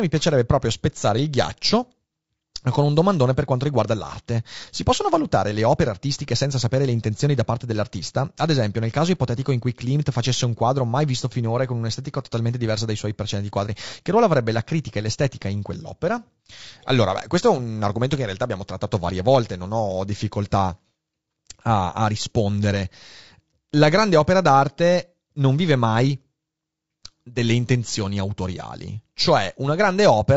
mi piacerebbe proprio spezzare il ghiaccio con un domandone per quanto riguarda l'arte. Si possono valutare le opere artistiche senza sapere le intenzioni da parte dell'artista? Ad esempio, nel caso ipotetico in cui Klimt facesse un quadro mai visto finora con un'estetica totalmente diversa dai suoi precedenti quadri, che ruolo avrebbe la critica e l'estetica in quell'opera? Allora, beh, questo è un argomento che in realtà abbiamo trattato varie volte, non ho difficoltà a, a rispondere. La grande opera d'arte non vive mai delle intenzioni autoriali, cioè una grande opera